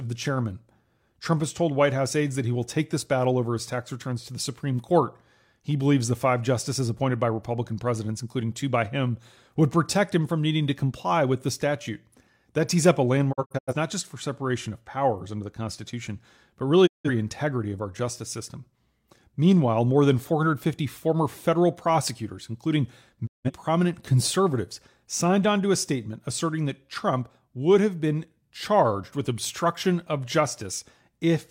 of the chairman. Trump has told White House aides that he will take this battle over his tax returns to the Supreme Court, he believes the five justices appointed by Republican presidents, including two by him, would protect him from needing to comply with the statute. That tees up a landmark test not just for separation of powers under the Constitution, but really very integrity of our justice system. Meanwhile, more than 450 former federal prosecutors, including many prominent conservatives, signed onto a statement asserting that Trump would have been charged with obstruction of justice if